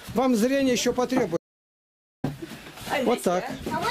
Вам зрение еще потребуется. Вот так.